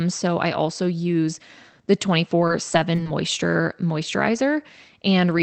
So I also use the 24 7 moisture moisturizer and